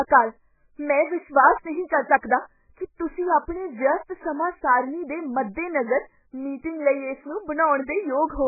ਅਕਾਲ! ਮੈਂ ਵਿਸ਼ਵਾਸ ਨਹੀਂ ਕਰ ਸਕਦਾ ਕੀ ਤੁਸੀਂ ਆਪਣੇ ਵਿਅਸਤ ਸਮਾਂ ਸਾਰਣੀ ਦੇ ਮੱਦੇ ਨਜ਼ਰ ਮੀਟਿੰਗ ਲਈ ਇਸ ਨੂੰ ਬਣਾਉਣ ਦੇ ਯੋਗ ਹੋ!